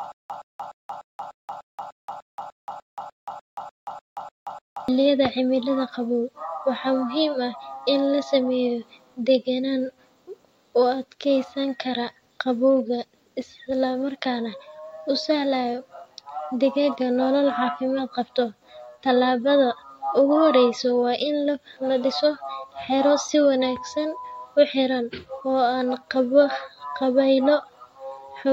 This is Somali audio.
xilliyada cimilada qabow, waxaa muhiim ah in la sameeyo deegaan u adkeysan kara qabowga isla markaana u sahlaya digaagga nolol caafimaad qabta. Tallaabada ugu horreysa waa in la dhiso xero si wanaagsan u xiran oo aan dabaylo